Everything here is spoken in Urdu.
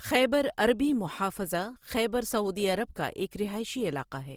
خیبر عربی محافظة خيبر سعودی عرب کا ایک رہائشی علاقہ ہے۔